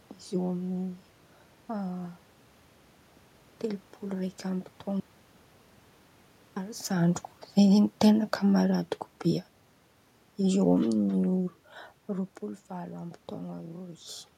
izy eo aminy telopolo raika amby taon̈o ary zandriko koa zen̈y ten̈a kamaradiko be a izy eo aminy roapolo valo amby taon̈o eo izy,